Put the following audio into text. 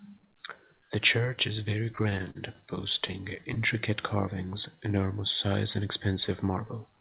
The church is very grand boasting intricate carvings, enormous size, and expensive marble.